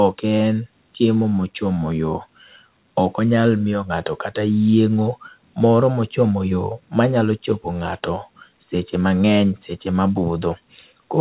ok en chiemo ma ochomo yo. Ok onyal miyo ngáto kata yiengó moro ma ochomo yo, manyalo chopo ngáto seche mangény, seche ma budho.